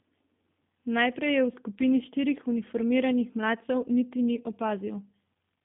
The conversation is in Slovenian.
Najprej je v skupini štirih uniformiranih mladcev niti ni opazil.